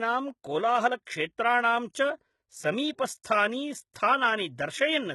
कोलाहलक्षेत्राणां च समीपस्थानि स्थानानि दर्शयन्